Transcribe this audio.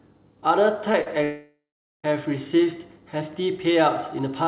other tech have received hefty payouts in the